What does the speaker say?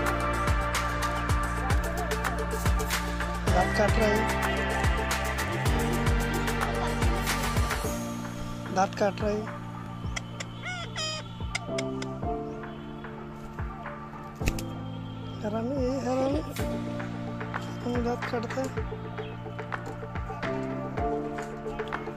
रात काट रहे हैं दांत काट रहे हैं हैरानी यही हैरानी हम